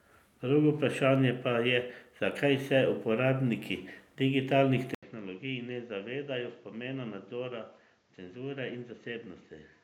Drugo vprašanje pa je, zakaj se uporabniki digitalnih tehnologij ne zavedajo pomena nadzora, cenzure in zasebnosti.